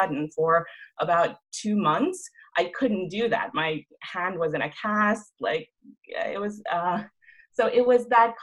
sudden for about two months I couldn't do that. My hand was in a cast. Like it was, uh, so it was that